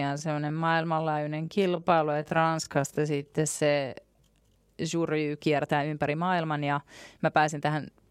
semmoinen maailmanlaajuinen kilpailu, että Ranskasta sitten se jury kiertää ympäri maailman ja mä pääsin tähän